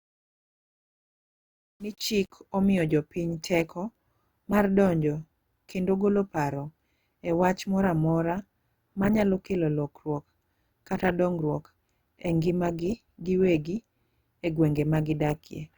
Kalatasno lero, ni chik omiyo jopiny teko, mar donjo kendo golo paro e wach moro amora manyalo kelo lokruok kata dongruok e ngimagi giwegi e gwenge ma gidakie.